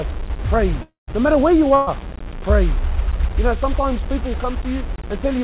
pray. No matter where you are, pray. You know, sometimes people come to you and tell you,